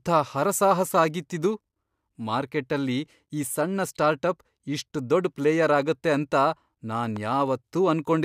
ಹರಸಾಹಸ ಆಗಿತ್ತಿದು! ಮಾರ್ಕೆಟ್ಟಲ್ಲಿ ಈ ಸಣ್ಣ ಸ್ಟಾರ್ಟಪ್ ಇಷ್ಟ್ ದೊಡ್ಡ್ ಪ್ಲೇಯರ್ ಆಗತ್ತೆ ಅಂತ ನಾನ್ ಯಾವತ್ತೂ